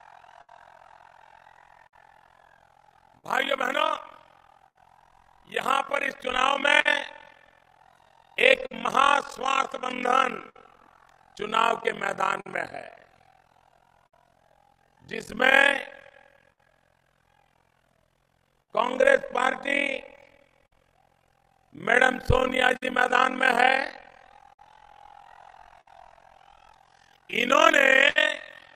भाइयों बहनों यहां पर इस चुनाव में एक महास्वार्थ बंधन चुनाव के मैदान में है जिसमें कांग्रेस पार्टी मैडम सोनिया जी मैदान में है इन्होंने